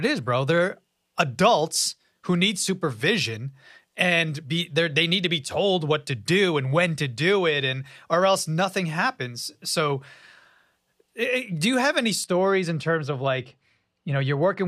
is, bro. They're adults who need supervision and be they need to be told what to do and when to do it and or else nothing happens so eh, eh, do you have any stories in terms of like you know you're working